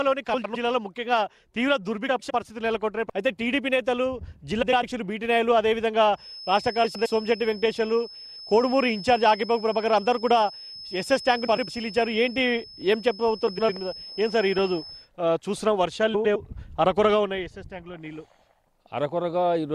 కర్నూలు జిల్లాలో ముఖ్యంగా తీవ్ర దుర్భిక్ష పరిస్థితులు నెలకొంటాయి అయితే టీడీపీ నేతలు జిల్లా అధ్యక్షులు బీటీ నాయులు అదేవిధంగా రాష్ట్ర కార్యదర్శి సోమశెట్టి వెంకటేశ్వర్లు కోడుమూరు ఇన్ఛార్జ్ ఆగిపోకు ప్రభాకర్ అందరూ కూడా ఎస్ఎస్ ట్యాంకుని పరిశీలించారు ఏంటి ఏం చెప్పబోతున్నారు దీని మీద ఏం సార్ ఈరోజు చూసినా వర్షాలు లేవు అరకొరగా ఉన్నాయి ఎస్ఎస్ ట్యాంకులో నీళ్లు అరకొరగా